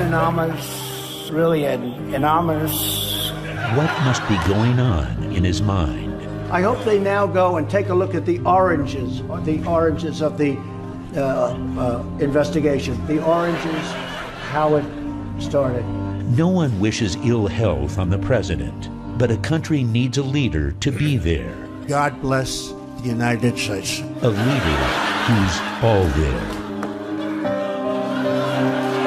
really an, an ominous. What must be going on in his mind? I hope they now go and take a look at the oranges, the oranges of the uh, uh, investigation, the oranges, how it started. No one wishes ill health on the president, but a country needs a leader to be there. God bless the United States. A leader who's all there.